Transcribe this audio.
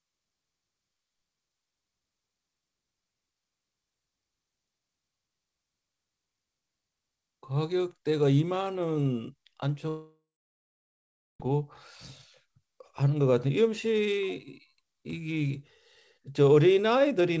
가격대가 2만 원 안쪽 되고 하는 것 같아요. 이 음식이 저 어린아이들이나